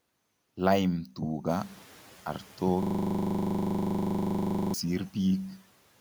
Iime tuuga, artook kosiir biik